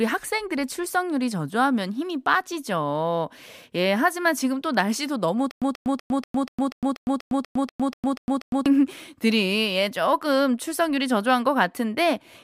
학생들의 출석률이 저조하면 힘이 빠지죠. 예, 하지만 지금 또 날씨도 너무 학생들이 예, 조금 출석률이 저조한 것 같은데